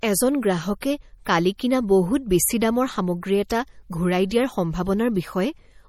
এজন গ্ৰাহকে কালি কিনা বহুত বেছি দামৰ সামগ্ৰী এটা ঘূৰাই দিয়াৰ সম্ভাৱনাৰ বিষয়ে